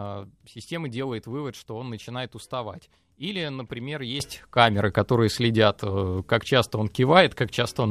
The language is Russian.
а, система делает вывод, что он начинает уставать. Или, например, есть камеры, которые следят, э, как часто он кивает, как часто он